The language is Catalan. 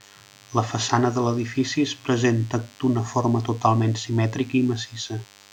La façana de l'edifici es presenta d'una forma totalment simètrica i massissa.